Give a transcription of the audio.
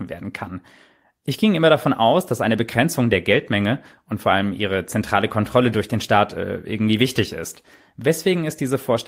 werden kann. Ich ging immer davon aus, dass eine Begrenzung der Geldmenge und vor allem ihre zentrale Kontrolle durch den Staat äh, irgendwie wichtig ist. Weswegen ist diese Vorstellung